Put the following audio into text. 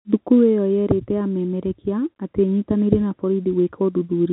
Thukuru ĩyo yerĩte amemerekia atĩ ĩnyitanĩiri na borithi gũeka ũthuthuria